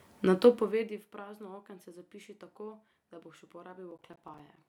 Nato povedi v prazno okence zapiši tako, da boš uporabil oklepaje.